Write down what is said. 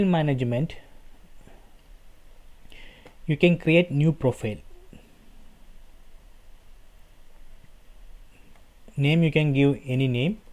management you can create new profile name you can give any name